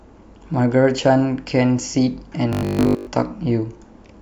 Margaret Chan Ken Seet and Lui Tuck Yew